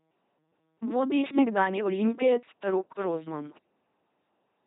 Vodi jih nekdanji olimpijec Rok Rozman.